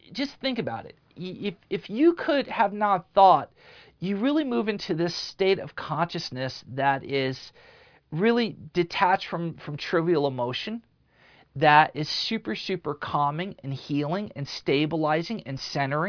just think about it if, if you could have not thought, you really move into this state of consciousness that is really detached from, from trivial emotion, that is super, super calming and healing and stabilizing and centering